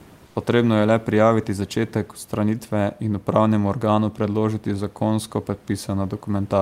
Potrebno je le prijaviti začetek odstranitve in upravnemu organu predložiti zakonsko predpisano dokumentacijo.